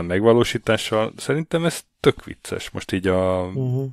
a megvalósítással szerintem ez tök vicces. Most így a uh-huh.